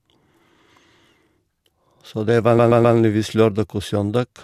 Så det er vanligvis lørdag og søndag.